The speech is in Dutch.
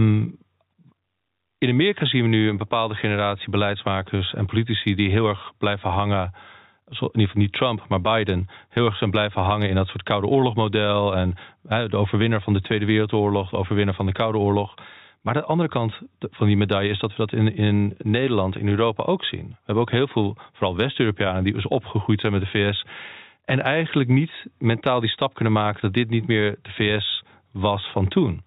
in Amerika zien we nu een bepaalde generatie beleidsmakers en politici die heel erg blijven hangen. In ieder geval niet Trump, maar Biden. Heel erg zijn blijven hangen in dat soort Koude Oorlogmodel. En de overwinnaar van de Tweede Wereldoorlog, de overwinnaar van de Koude Oorlog. Maar de andere kant van die medaille is dat we dat in, in Nederland, in Europa ook zien. We hebben ook heel veel, vooral West-Europeanen, die dus opgegroeid zijn met de VS. En eigenlijk niet mentaal die stap kunnen maken dat dit niet meer de VS was van toen.